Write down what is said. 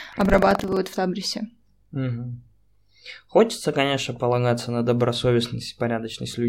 обрабатывают в Табрисе. Угу. Хочется, конечно, полагаться на добросовестность и порядочность